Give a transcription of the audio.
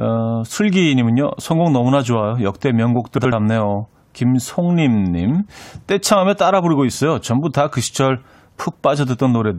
어, 슬기님은요, 성공 너무나 좋아요. 역대 명곡들 답네요. 김송림님, 때창하며 따라 부르고 있어요. 전부 다 그 시절 푹 빠져듣던